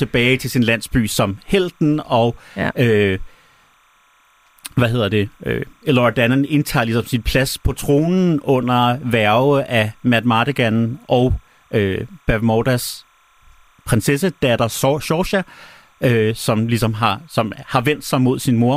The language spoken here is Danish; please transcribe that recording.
tilbage til sin landsby som helt Clinton og ja. øh, hvad hedder det, øh, Elora Dannon indtager ligesom sin plads på tronen under værve af Matt Mardigan og øh, Bav Mordas datter Sorsha, øh, som ligesom har, som har vendt sig mod sin mor